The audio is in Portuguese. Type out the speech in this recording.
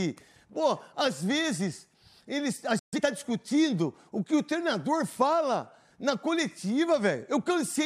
de. Bom, às vezes, a gente está discutindo o que o treinador fala na coletiva, velho. Eu cansei